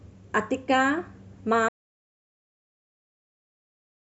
Atiqah Mas